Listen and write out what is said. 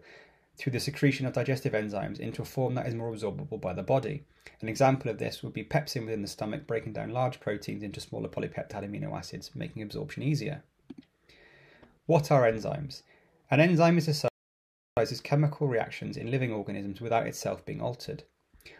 through the secretion of digestive enzymes into a form that is more absorbable by the body. An example of this would be pepsin within the stomach breaking down large proteins into smaller polypeptide amino acids, making absorption easier. What are enzymes? An enzyme is a substance catalyzes chemical reactions in living organisms without itself being altered.